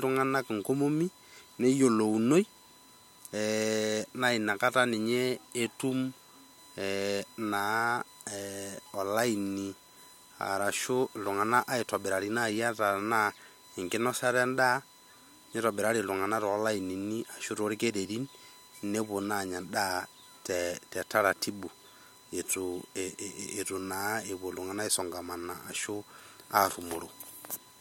iltunganak inkomomi , neyiolounoi ee naa ina kata ninye naa e olaini arashu iltunganak aitobirari ata tenaa enkinosata endaa nitobirari iltunganak too lainini ashu torkererin nepuo naa anya endaa tetaratimu eitu naa epuo iltunganak aisongamana ashu arumoro.